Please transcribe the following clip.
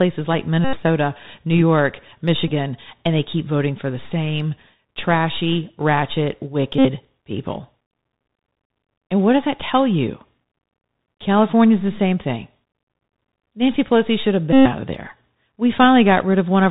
places like Minnesota, New York, Michigan, and they keep voting for the same trashy, ratchet, wicked people. And what does that tell you? California's the same thing. Nancy Pelosi should have been out of there. We finally got rid of one of